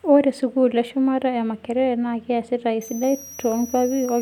Ore sukuul eshumata e Makerere naa keesita esidai toonkuapi